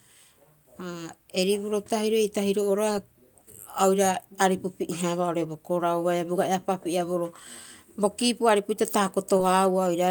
aa animal tahiro ei tahiro'oo roga'a aa oira aripupi'e- haabaa oo'ore bo korau haia a bioga eapaapi'e- haaboroo. Bookiipu aripu'ita ta hakoto- haahua oiraareha